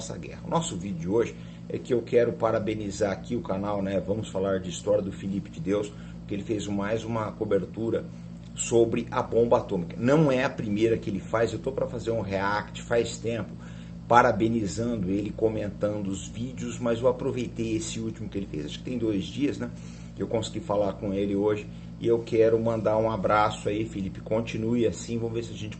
nossa guerra. O nosso vídeo de hoje é que eu quero parabenizar aqui o canal, né? Vamos falar de história do Felipe de Deus, porque ele fez mais uma cobertura sobre a bomba atômica. Não é a primeira que ele faz, eu estou para fazer um react faz tempo, parabenizando ele, comentando os vídeos, mas eu aproveitei esse último que ele fez, acho que tem dois dias, né? Eu consegui falar com ele hoje e eu quero mandar um abraço aí, Felipe. Continue assim, vamos ver se a gente